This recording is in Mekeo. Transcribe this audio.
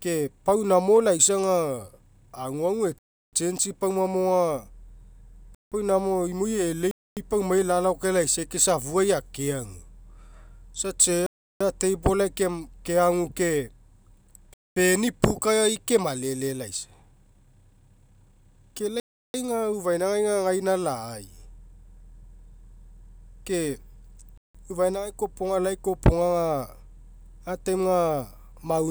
Ke pau inamo laisa aga aguagu echange'i pauma mo aga pau inamo imoi e'elei paumai lalao kai laisai isa aguai akeagu. Isa chair, table'ai keagu ke peni pukai kemalele laisa. Ke lai aga ufainagai gaina lai. Ke ufainagai kopoga aga time aga mauni